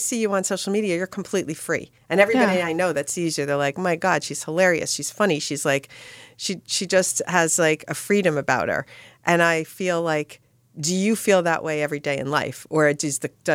see you on social media, you're completely free. And everybody yeah. I know that sees you, they're like, my God, she's hilarious. She's funny. She's like, she, she just has like a freedom about her. And I feel like, do you feel that way every day in life? Or does, the,